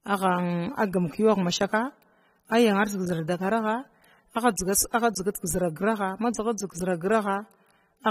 aggu kiyuwag ma shaka ayyangas zər dakaraga azigir zəra giraga